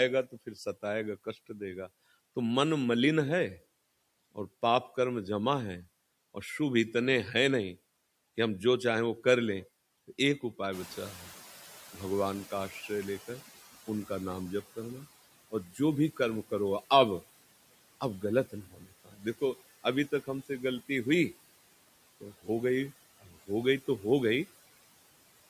आएगा तो फिर सताएगा कष्ट देगा तो मन मलिन है और पाप कर्म जमा है और शुभ इतने हैं नहीं कि हम जो चाहें वो कर लें तो एक उपाय बचा है भगवान का आश्रय लेकर उनका नाम जप करना और जो भी कर्म करो अब अब गलत ना होने पाए देखो अभी तक हमसे गलती हुई तो हो गई अब हो गई तो हो गई तो